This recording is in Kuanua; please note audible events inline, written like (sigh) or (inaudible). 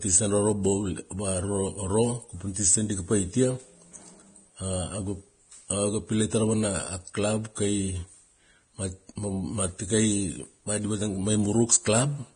aro Rabaul. (hesitation) Bea, aro, aro,a competition di ga pait ia (hesitation) iau ga pilai tara vana clab kai (hesitation) ba di vatang ia mai Muruks clab,